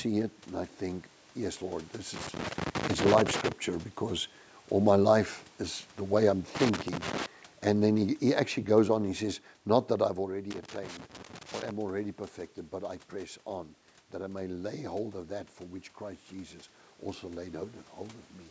it and I think, yes, Lord, this is it's life scripture because all my life is the way I'm thinking. And then he, he actually goes on, he says, Not that I've already attained or am already perfected, but I press on that I may lay hold of that for which Christ Jesus also laid hold of, hold of me.